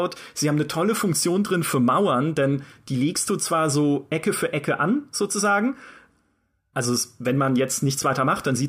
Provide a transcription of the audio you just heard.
Sie haben eine tolle Funktion drin für Mauern, denn die legst du zwar so Ecke für Ecke an, sozusagen. Also wenn man jetzt nichts weiter macht, dann sieht